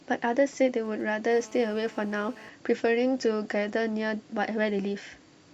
but others said they would rather stay away for now preferring to gather near where they live